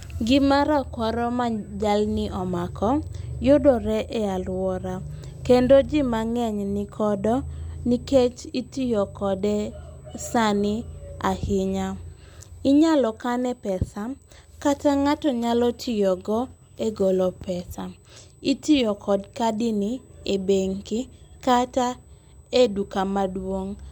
Gima rakwaro ma jalni omako yudore e aluora , kendo jimang'eny nikodo nikech itiyo kode sani ahinya, inyalo kane pesa kata ng'ato nyalo tiyogo e golo pesa, itiyo kod kadini e bengi kata e duka maduong',